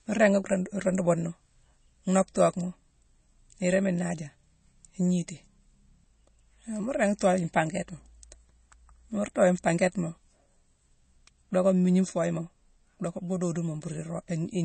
mu ringi-rud-ruundu buudena, nhock tokhma niiroma naaja, igniti. mu ringi tooye mpankétima. Ni mu tooye mpankétima, dhocké mmiigne nfoyema-docké-bhuu dooduma mbuuru-iroo-i-igni.